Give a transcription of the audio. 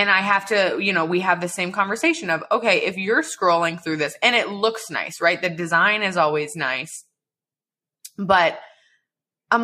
And I have to, you know, we have the same conversation of, okay, if you're scrolling through this and it looks nice, right? The design is always nice. But I'm